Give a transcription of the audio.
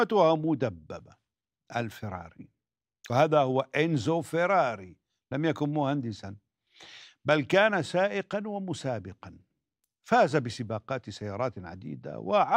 مدببة الفراري وهذا هو إنزو فيراري لم يكن مهندسا بل كان سائقا ومسابقا فاز بسباقات سيارات عديدة وعقد